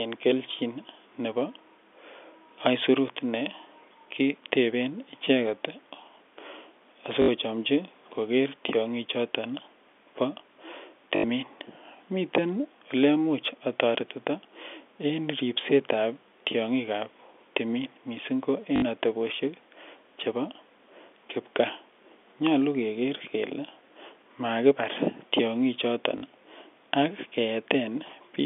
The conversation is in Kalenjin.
kelchin nebo aisirut nekiteben icheget asikochomji koger tiongik choton chebo timin, miten ele muche otoretito en ribsetab tiongikab timin missing ko en ateboshek chebo kipkaa. Nyoluu keger kele makibar tiongik choton ak keeten biik